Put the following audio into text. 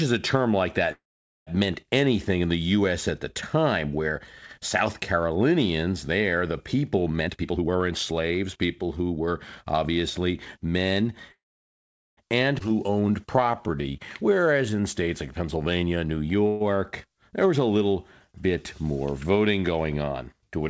as a term like that meant anything in the U.S. at the time, where South Carolinians there, the people meant people who were enslaved, people who were obviously men, and who owned property. Whereas in states like Pennsylvania, New York, there was a little bit more voting going on. To